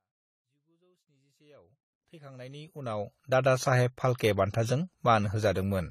1971 आव थैखांनायनि उनाव दादा साहेब फाल्के बान्थाजों मान होजादोंमोन।